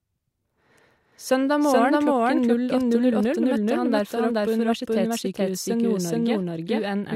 Søndag morgen klokken 08:00 møtte han derfor opp på Universitetssykehuset Nord-Norge